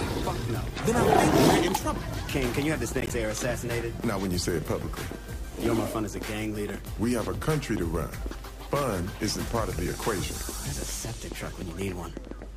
married? Fuck no. Then I think we're in trouble. King, can you have the snake's air assassinated? Not when you say it publicly. You're my fun as a gang leader. We have a country to run. Fun isn't part of the equation. There's a septic truck when you need one.